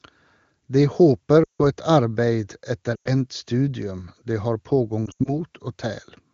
De håper på et arbeid etter endt studium , de har pågangsmot og tæl.